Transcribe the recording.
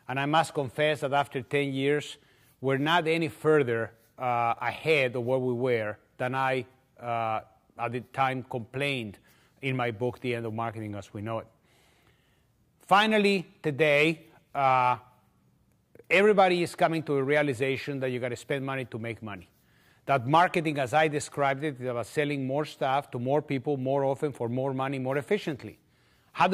and I must confess that after 10 years, we're not any further uh, ahead of where we were than I, uh, at the time, complained in my book, The End of Marketing as We Know It. Finally, today, uh, everybody is coming to a realization that you got to spend money to make money. That marketing, as I described it, is about selling more stuff to more people more often for more money more efficiently. How do